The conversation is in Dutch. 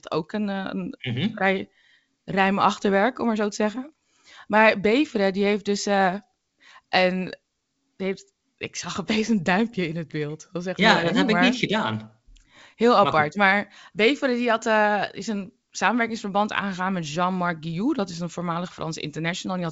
heeft ook een, eh, een mhm. vrij Rijm achterwerk, om maar zo te zeggen. Maar Beveren, die heeft dus. Uh, eh, en heeft, ik zag opeens een duimpje in het beeld. Dat echt ja, dat heb ik niet gedaan. Heel apart. Maar, Beveren die had, eh, is een samenwerkingsverband aangegaan met Jean-Marc Guillou. Dat is een voormalig Frans international. Die had